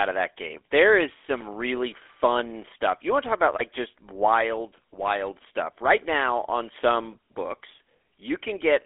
out of that game, there is some really fun stuff. You want to talk about like just wild, wild stuff right now on some books. You can get